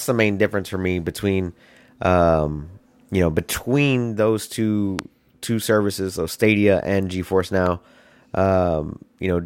the main difference for me between um, you know, between those two two services, so Stadia and GeForce Now, um, you know,